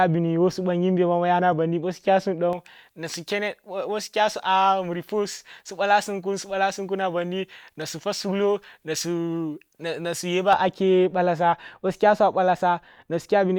bini wo suъah yinbi bamu ya bandi ъo su kyasum dom nasu kene boh su kyasum a muri poles su balasum kun su ba la sum kun nasu fwa suglo na su yebah kye balassa bo su kyasuma balasa, na su kya bini